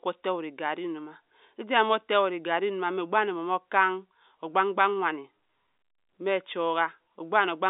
kwa otum-igare cho-ma isa-ima-tuwav igare ncho-ma okpei wanne mmo okang ogban ogban-wanne, meh ejuka, okpei wanna